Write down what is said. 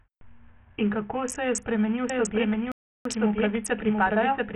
In kako se je spremenil subjekt, ki mu pravice pripadajo?